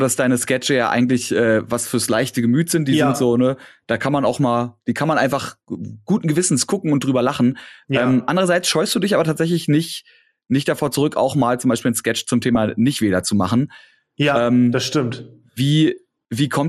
dass deine Sketche ja eigentlich äh, was fürs leichte Gemüt sind, die ja. sind so, ne, da kann man auch mal, die kann man einfach guten Gewissens gucken und drüber lachen. Ja. Ähm, andererseits scheust du dich aber tatsächlich nicht, nicht davor zurück, auch mal zum Beispiel ein Sketch zum Thema Nichtwähler zu machen. Ja, ähm, das stimmt. Wie, wie kommt